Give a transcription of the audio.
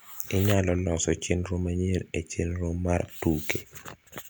inyalo loso chenro manyien e chenro mar tuke